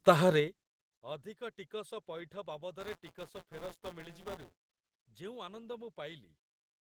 ସପ୍ତାହରେ, ଅଧିକ ଟିକସ ପଇଠ ବାବଦରେ ଟିକସ ଫେରସ୍ତ ମିଳିଯିବାରୁ ଯେଉଁ ଆନନ୍ଦ ମୁଁ ପାଇଲି,